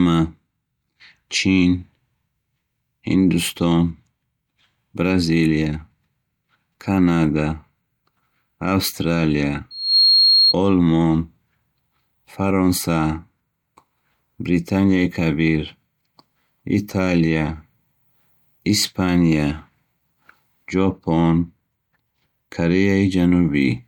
ИМА, Чин, Ҳиндустон, Бразилия, Канада, Австралия, Олмон, Фаронса, Британияи Кабир, Италия, Испания, Ҷопон, Кореяи Ҷанубӣ,